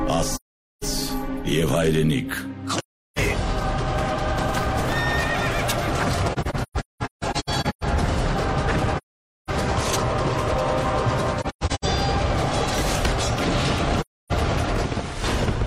աստված և հայրենիք։